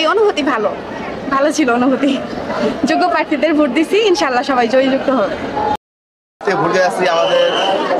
অনুভূতি ভালো ভালো ছিল অনুভূতি যোগ্য প্রার্থীদের ভোট দিছি ইনশাল্লাহ সবাই জয়যুক্ত হবে প্রার্থী ভোট দিয়ে আসছি আমাদের